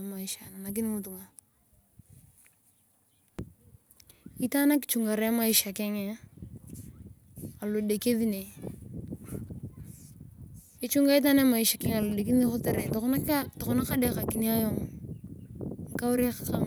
emaisha einanakini ngitungaa. Itaan akichungare emaisha keng alodekesinei kotere tokona kadokakin ayong ngikaurek kang